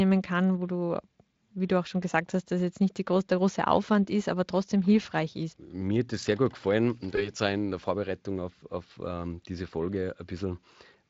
kann, wo du wie du auch schon gesagt hast, dass jetzt nicht groß, der große Aufwand ist, aber trotzdem hilfreich ist. Mir hat das sehr gut gefallen, da jetzt auch in der Vorbereitung auf, auf ähm, diese Folge ein bisschen